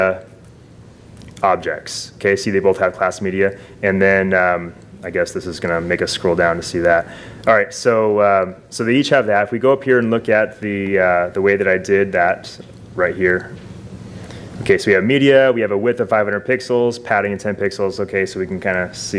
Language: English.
objects. Okay, see they both have class media. And then um, I guess this is gonna make us scroll down to see that. All right, so, um, so they each have that. If we go up here and look at the, uh, the way that I did that right here, Okay, so we have media, we have a width of 500 pixels, padding of 10 pixels. Okay, so we can kind of see